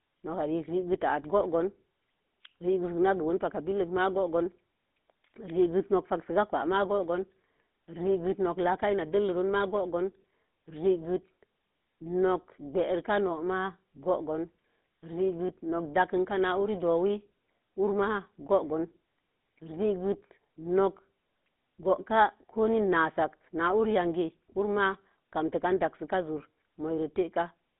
Nok ka'a rek rekəta-a go̱o̱gon, rekətena ben nok pak billək ben go̱o̱gon, rekəte nok faseka ma go̱o̱gon rekəte nok laka ina'a dəllən ma go̱o̱gon, rekə nok gwerka no'í ma go̱o̱gon rekəte nok dakin ka na wurə dowen hur ma go̱o̱gon, regəte nok gowuga n nasek wurma gamte gam dasəka zur muwen teka